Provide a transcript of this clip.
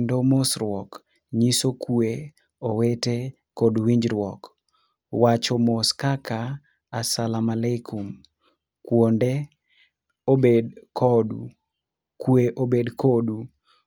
kendo mosruok nyiso kwe, owete kod winjruok. Wacho mos kaka asala maleku, kuonde obed kodi, kwe obed kodu.